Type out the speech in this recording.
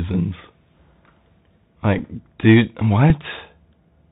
reasons. Like, dude, what?